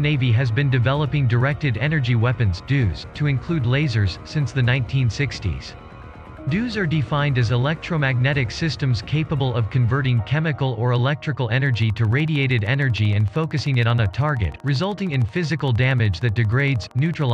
Navy has been developing directed energy weapons DEWs, to include lasers, since the 1960s. DEWs are defined as electromagnetic systems capable of converting chemical or electrical energy to radiated energy and focusing it on a target, resulting in physical damage that degrades, neutralizes,